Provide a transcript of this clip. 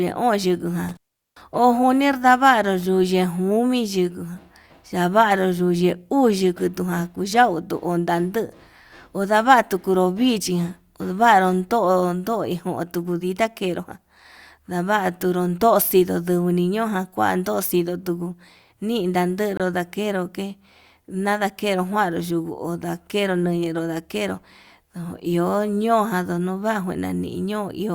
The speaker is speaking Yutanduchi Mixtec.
yiko na ojoni ndavaru yejomi yiko, yavaruu uu yukujan yundanduu ondavatu unru ndichijan kuvaru jo jo indoto udita yenruu jan ndavatu nrudo oxiduu ndu uu ñiñojan kua kuan ndoxiduu tuu nin ndandero ndakero ke'e nadakero njuaru yuu ondakero yaduu ndakero yo iho ñojan yonohua najuena niño'o iho.